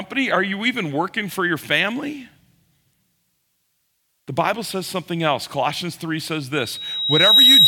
company? Are you even working for your family? The Bible says something else. Colossians 3 says this Whatever you